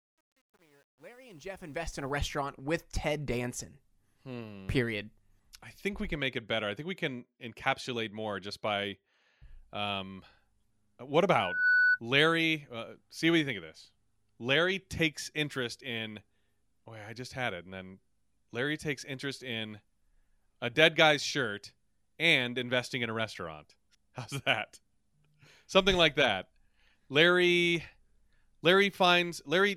season three premiere, Larry and Jeff invest in a restaurant with Ted Danson. Hmm. Period. I think we can make it better. I think we can encapsulate more just by, um, what about Larry? Uh, see what you think of this. Larry takes interest in. Wait, oh, I just had it, and then Larry takes interest in a dead guy's shirt and investing in a restaurant. How's that? Something like that. Larry Larry finds Larry